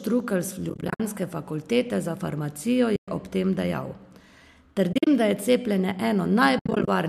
Štrukelj z ljubljanske Fakultete za farmacijo ob tem dejal: "Trdim, da je cepljenje eno najbolj